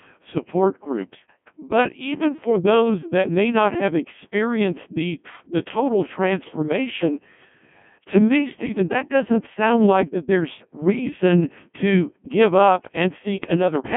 support groups. But even for those that may not have experienced the the total transformation, to me, Stephen, that doesn't sound like that there's reason to give up and seek another